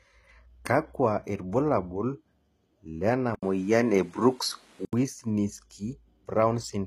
kakua irbulabol lena moyian e Brooks Wisniewski Brown